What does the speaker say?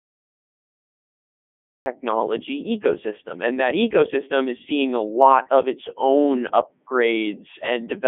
technology ecosystem. And that ecosystem is seeing a lot of its own upgrades and